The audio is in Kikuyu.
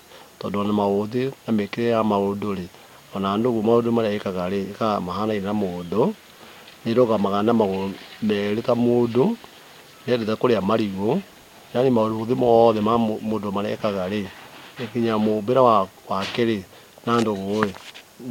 tondũ ona maũthĩ na mĩkĩre ya maũndũ-rĩ, ona nũgũ maũndũ marĩa ĩkaga-rĩ, ĩkaga mahanaine na mũndũ, nĩĩrũgamaga na magũrũ merĩ ta mũndũ, nĩyendete kũrĩa marigũ, [s] yaani maũthĩ mothe ma mũndũ marĩa ekaga-rĩ, kinya mũmbĩre wake-rĩ na nũgũ-ĩ